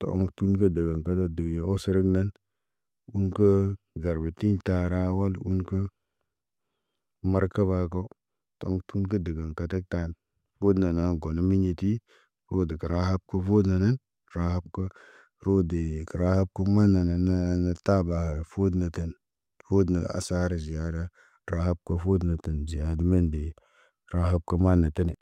tə om kiɲ kə dəgə kə dəgə yo əsərən nan. Um kəə, garbatiɲ tarawal un ko. Markaba kaw, tom tun kə dəgən katak taan. God na na, gono miɲeti. Wodə kəra hab kə vo na nan, tərə hab kaw. Rodee kərəhab kə monananee hana taaba fərod ne ten. Rood na asara ziyada. Tərahab ko foot na ten ziya had mende. Tərahab kə mane tene.